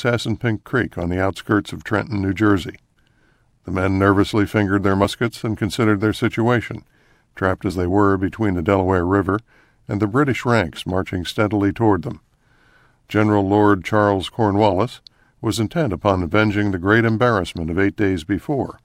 Assunpink Creek on the outskirts of Trenton, New Jersey. The men nervously fingered their muskets and considered their situation, trapped as they were between the Delaware River and the British ranks marching steadily toward them. General Lord Charles Cornwallis, was intent upon avenging the great embarrassment of eight days before,